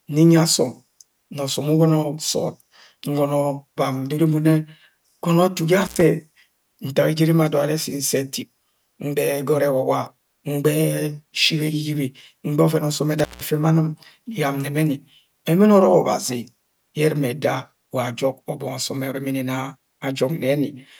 nni nyi asm na ọsọm wẹ ugo̱no̱ so̱o̱d idoro bam, ndoro emo nne gọnọ etu ye̱ assẹ ntak ejere emo adoroni ane se̱ nse̱ tip Ngbai ẹgot ewawa, ngbai shi eyi-ybe, ngbai ọvẹn ọsọm ẹfe ma yam nemeni Ẹmen ọrọk ọbazi yẹ erɨma eta wa jọk ọbọngọ ọsọm orimini na ajọk neni.